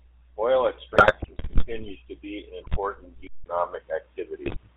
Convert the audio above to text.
Oil extraction continues to be an important economic activity.